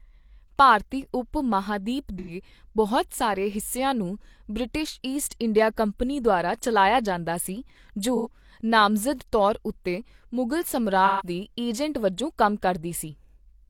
ਭਾਰਤੀ ਉਪ ਮਹਾਂਦੀਪ ਦੇ ਬਹੁਤ ਸਾਰੇ ਹਿੱਸਿਆਂ ਨੂੰ ਬ੍ਰਿਟਿਸ਼ ਈਸਟ ਇੰਡੀਆ ਕੰਪਨੀ ਦੁਆਰਾ ਚੱਲਾਇਆ ਜਾਂਦਾ ਸੀ, ਜੋ ਨਾਮਜ਼ਦ ਤੌਰ ਉੱਤੇ ਮੁਗਲ ਸਮਰਾਟ ਦੇ ਏਜੰਟ ਵਜੋਂ ਕੰਮ ਕਰਦੀ ਸੀ।